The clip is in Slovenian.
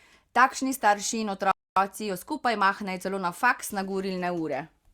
Takšni starši in otroci jo skupaj mahnejo celo na faks na govorilne ure.